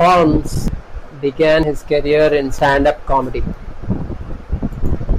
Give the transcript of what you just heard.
Colmes began his career in stand-up comedy.